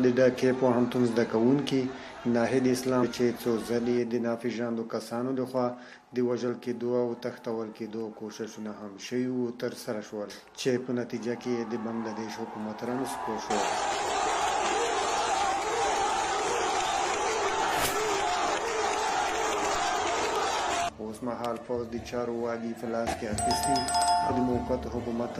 د ډکې پوهنتون زده کوونکي ناهد اسلام چې څو ځلې د نافیژاندو کسانو لخوا د وژل کېدو او تښتول کېدو کوششونه هم شوي وو ترسره شول چې په نتیجه کې د بنګلادیش حکومت رانسکور شو اوسمهال فوز د چارو واګې په لاس کې اخیستي د موقت حکومت